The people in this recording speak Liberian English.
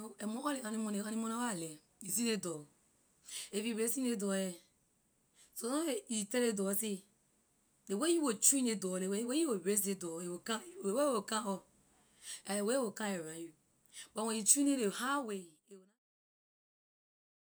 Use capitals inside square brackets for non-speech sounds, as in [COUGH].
among all ley animal neh ley animal neh where I like you see ley dog if you raising ley dog here so long a you tell ley dog say ley way you will train ley dog ley way you will raise ley dog a will come [UNINTELLIGIBLE] a will come up la ley way a will come around you but when you train it ley hard way a will na come around you. ley thing la make it I